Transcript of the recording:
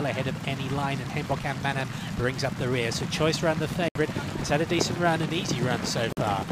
ahead of Any Line, and Hembokan Manam brings up the rear. So Choice Run, the favourite, has had a decent run, an easy run so far.